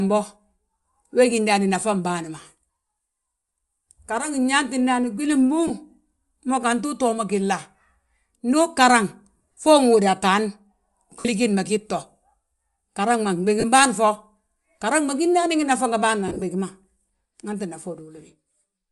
bo. We gí ndaani nafam bâan ma, garaŋ nyaanti ndaani gwili fmbúŋ, mo gantu utoo mo gilla. Ndu ugaraŋ, fo uŋóoda ataan, gwili giindi ma gii tto. Garaŋ ma fnɓim bâan fo, garaŋ gí ndaani ngi nafa a ɓigi ma, ngete nafa uduulu wi.